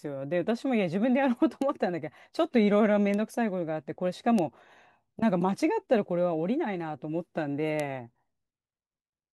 すよ。で、私もいや、自分でやろうと思ったんだけど、ちょっといろいろめんどくさいことがあって、これしかも、なんか間違ったらこれは降りないなと思ったんで、